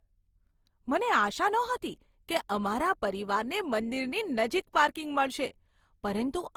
મને આશા નહોતી કે અમારા પરિવારને મંદિરની નજીક પાર્કિંગ મળશે, પરંતુ